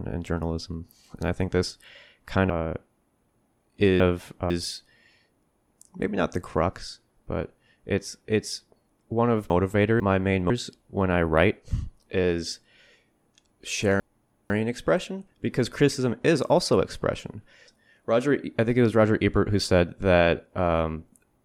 in journalism, and I think this kind of uh, is maybe not the crux, but it's it's one of my main motivators when I write is sharing expression because criticism is also expression. Roger, I think it was Roger Ebert who said that um,